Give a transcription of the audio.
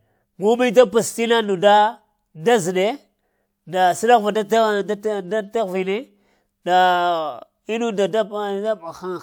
gumi da pəs t'ina inu nda da da zəɗe nda səɗaghva da-da-da t'aghvini, nda inu nda da-da